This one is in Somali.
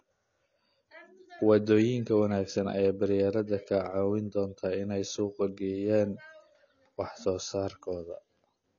Wadooyin wanaagsan ayaa beeralayda ka caawin doona in ay suuq geeyaan wax soo saarkooda.